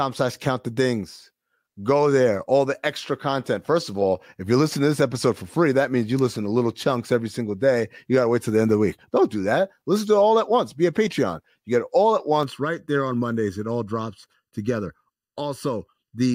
slash count the dings. Go there. All the extra content. First of all, if you listen to this episode for free, that means you listen to little chunks every single day. You got to wait till the end of the week. Don't do that. Listen to it all at once. Be a Patreon. You get it all at once right there on Mondays. It all drops together. Also, the